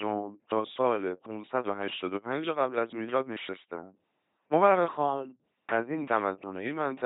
تا سال 585 قبل از میلاد نشستند. مورخان از این تمدن و این منطقه